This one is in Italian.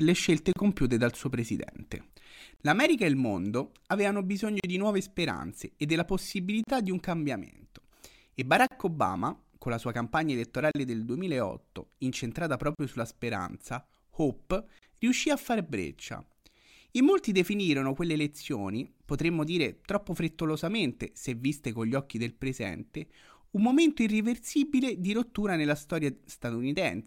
le scelte compiute dal suo presidente. L'America e il mondo avevano bisogno di nuove speranze e della possibilità di un cambiamento e Barack Obama con la sua campagna elettorale del 2008, incentrata proprio sulla speranza, Hope riuscì a fare breccia. In molti definirono quelle elezioni, potremmo dire troppo frettolosamente se viste con gli occhi del presente, un momento irriversibile di rottura nella storia statunitense